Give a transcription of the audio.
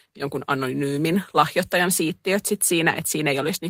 jonkun anonyymin lahjoittajan siittiöt sit siinä, että siinä ei olisi niinku